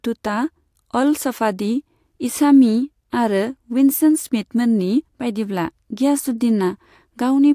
Battuta, al Safadi, Isami आरो Vincent स्मिथमोननि बायदिब्ला, गियासुद्दीनआ गावनि